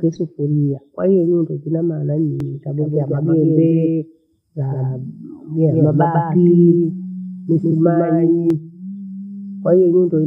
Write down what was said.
sufuria. Kahiyo hiyo ndio kimana anayoio kitagombea magembe, za- mjuo mabati misumayi, kwahiyo nyundo